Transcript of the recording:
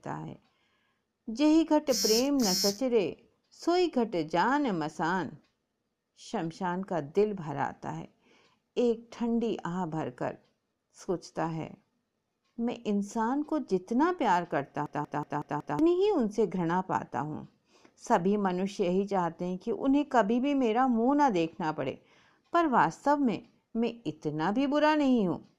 है जही घट प्रेम न सचरे सोई घट जान मसान शमशान का दिल भर आता है एक ठंडी आह भरकर सोचता है मैं इंसान को जितना प्यार करता उतनी ही उनसे घृणा पाता हूँ सभी मनुष्य यही चाहते हैं कि उन्हें कभी भी मेरा मुंह ना देखना पड़े पर वास्तव में मैं इतना भी बुरा नहीं हूँ